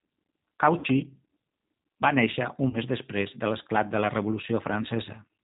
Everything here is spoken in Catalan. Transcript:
Cauchy va néixer un mes després de l'esclat de la Revolució Francesa.